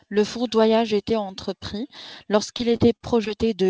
Le foudroyage était entrepris lorsqu'il était projeté de